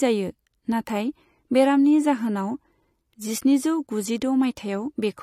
जायो, नाथाय बेरामनि जाहोनाव जिस्निजौ गुजिद' माइथायाव बेखौ